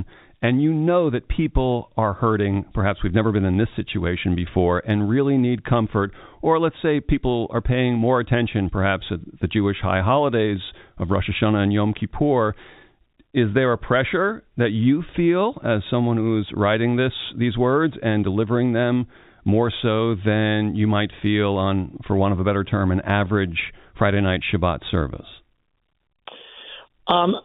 and you know that people are hurting. Perhaps we've never been in this situation before and really need comfort. Or let's say people are paying more attention, perhaps, at the Jewish high holidays of Rosh Hashanah and Yom Kippur. Is there a pressure that you feel as someone who's writing this, these words and delivering them more so than you might feel on, for want of a better term, an average Friday night Shabbat service? Um,